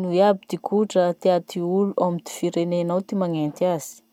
Ino iaby ty kotra tia ty olo ao amy ty firenenao ty magnenty azy?